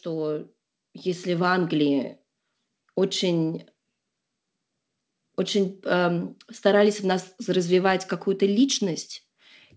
что если в Англии очень очень эм, старались в нас развивать какую-то личность,